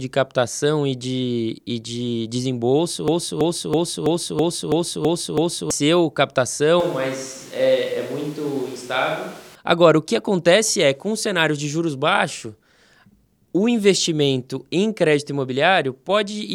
de captação e de, e de desembolso. cresceu captação, mas é, é muito instável. Agora, o que acontece é, com cenários de juros baixos, o investimento em crédito imobiliário pode ir